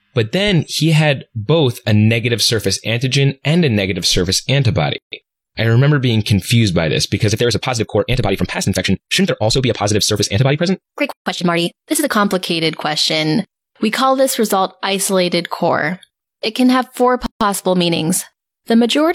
but then he had both a negative surface antigen and a negative surface antibody. I remember being confused by this because if there is a positive core antibody from past infection, shouldn't there also be a positive surface antibody present? Great question, Marty. This is a complicated question. We call this result isolated core. It can have four possible meanings. The majority